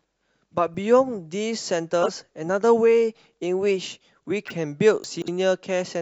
but beyond these centres another way in which we can build senior care